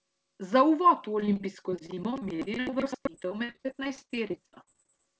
Za uvod v olimpijsko zimo meri na uvrstitev med petnajsterico.